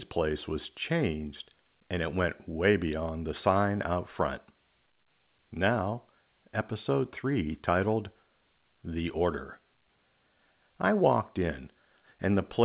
place was changed, and it went way beyond the sign out front. Now, episode 3, titled The Order. I walked in, and the place